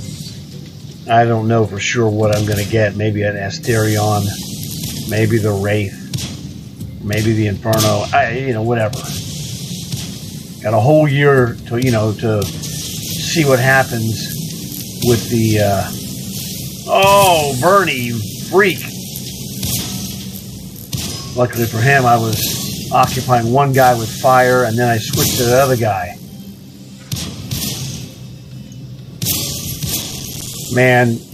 I don't know for sure what I'm going to get. Maybe an Asterion, maybe the Wraith, maybe the Inferno. I, you know, whatever. Got a whole year to, you know, to see what happens with the. Uh, oh, Bernie, freak! luckily for him, I was occupying one guy with fire, and then I switched to the other guy. Man, he